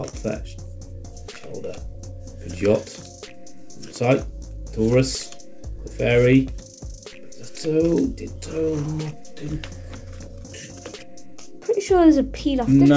Farfetch'd, Shoulder, Pidgeot, Sight, Tauros, Fairy, Ditto, Ditto, nothing. Pretty sure there's a peel off No,